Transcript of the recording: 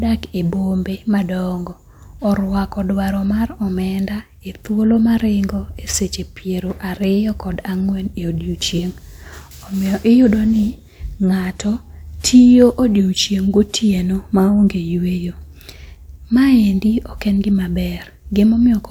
odak e bombe madongo orwako dwaro mar omenda e thuolo maringo e seche pirariyo kod angwen e odiochieng', omiyo iyudoni nga'to tiyo odiochieng' gotieno maonge' yweyo, maendi oken gimaber, gimomiyo ok